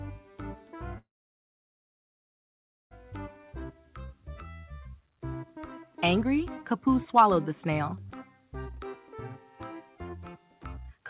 Angry, Capoo swallowed the snail.